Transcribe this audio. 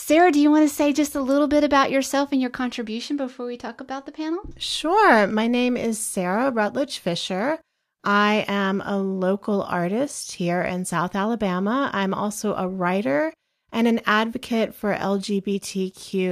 Sarah, do you want to say just a little bit about yourself and your contribution before we talk about the panel? Sure. My name is Sarah Rutledge Fisher. I am a local artist here in South Alabama. I'm also a writer and an advocate for LGBTQ